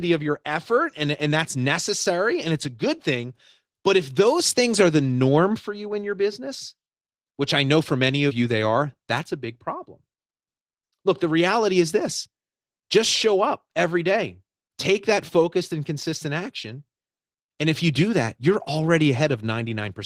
of your effort and, and that's necessary and it's a good thing. But if those things are the norm for you in your business, which I know for many of you they are, that's a big problem. Look, the reality is this just show up every day, take that focused and consistent action. And if you do that, you're already ahead of 99%